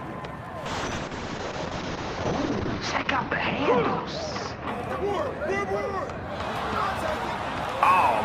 Ooh, check out the handle.